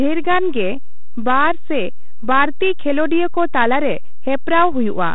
ᱰᱷᱮᱨᱜᱟᱱ ᱜᱮ ᱵᱟᱨ ᱥᱮ ᱵᱟᱹᱲᱛᱤ ᱠᱷᱮᱞᱚᱸᱰᱤᱭᱟᱹ ᱠᱚ ᱛᱟᱞᱟᱨᱮ ᱦᱮᱯᱨᱟᱣ ᱦᱩᱭᱩᱜᱼᱟ ᱾